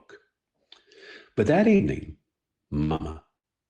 But that evening, Mama,